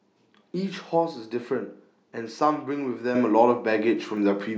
each horse is different and some bring with them A lot of baggage from their previous